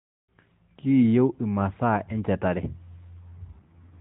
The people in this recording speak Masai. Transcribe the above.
Kiyieu imasaa enchetare